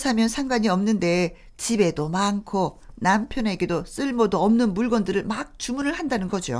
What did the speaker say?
사면 상관이 없는데 집에도 많고 남편에게도 쓸모도 없는 물건들을 막 주문을 한다는 거죠.